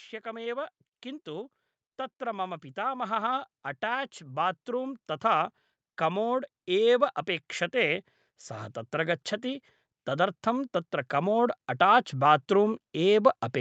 अवश्यकमेव किन्तु तत्र मम पितामहः अटाच् बात्रूं तथा कमोड् एव अपेक्षते सः तत्र गच्छति तदर्थं तत्र कमोड् अटाच् बात्रूम् एव